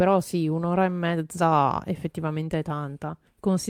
Però sì, un'ora e mezza effettivamente è tanta.